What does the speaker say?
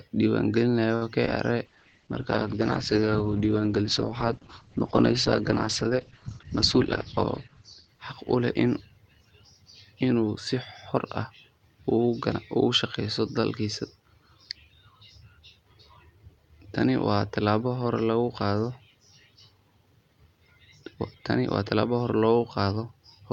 diiwaan gelinaya KRA. Marka aad ganacsigaaga diiwaangeliso waxaad noqonaysaa ganacsade mas’uul ah oo xaq u leh inuu si xor ah uga shaqeeyo dalka gudihiisa. Tani waa talaabo hore loogu qaado